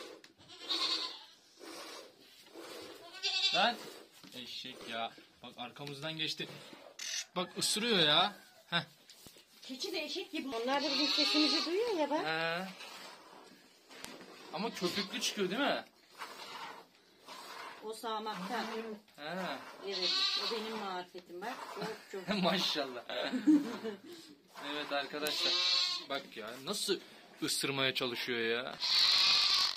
Lan. Eşek ya. Bak arkamızdan geçti. Bak ısırıyor ya. Heh. Keçi de eşek gibi. Onlar da bizim sesimizi duyuyor ya bak. He. Ama köpüklü çıkıyor değil mi? O sağmaktan. He. Evet. O benim marifetim bak. Çok çok. Maşallah. evet arkadaşlar. Bak ya nasıl ısırmaya çalışıyor ya.